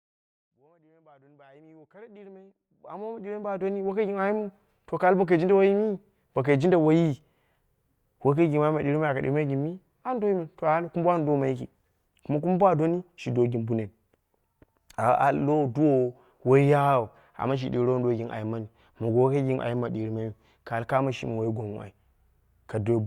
bo woma ɗirmai amma woma dirma a donni bo wokai ɣin ayimu to ka ati bokai jinda woini bo kai jinda woiyi bo wo kai gɨn ayim ma ɗirmaiyu aka dɨrmai gɨn mi, an do yimai bo ka ali kumbo an do laki kuma bo kumbo a donni shi do gɨn bunnen. Ka al duwowo woi yaghau amma shi ɗiure wonduwoi gɨnm ayi. m mani mongo woi kai gɨn ayim ma dirmaiyu kamo shimi woi gwangnghu ai ka do